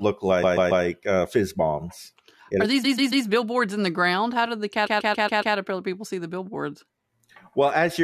look like uh, fizz bombs. It are these billboards in the ground? How do the caterpillar people see the billboards? Well, as